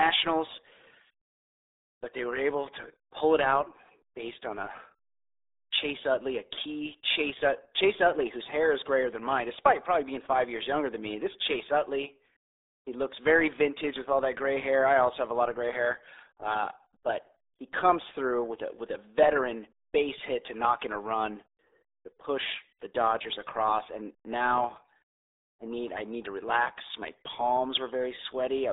Nationals, but they were able to pull it out based on a Chase Utley, a key Chase Ut- Chase Utley, whose hair is grayer than mine, despite probably being five years younger than me. This Chase Utley, he looks very vintage with all that gray hair. I also have a lot of gray hair, uh, but he comes through with a with a veteran base hit to knock in a run to push the Dodgers across. And now I need I need to relax. My palms were very sweaty. I